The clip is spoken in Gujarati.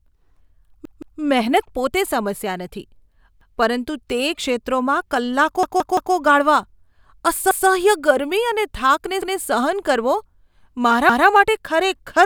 મહેનત પોતે સમસ્યા નથી, પરંતુ તે ક્ષેત્રોમાં કલાકો ગાળવા, અસહ્ય ગરમી અને થાકને સહન કરવો, મારા માટે ખરેખર